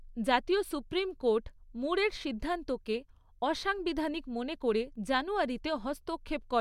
জাতীয় supreme court মুরের সিদ্ধান্তকে অসাংবিধানিক মনে করে জানুয়ারিতে হস্তক্ষেপ